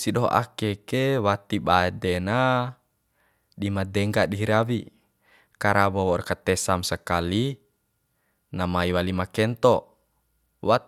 sidoho ake ke wati bade na di made ngga di rawi karawo waur katesam sakali na mai wali ma kento wati